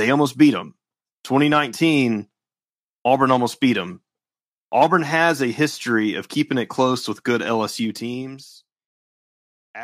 they almost beat them. 2019, Auburn almost beat them. Auburn has a history of keeping it close with good LSU teams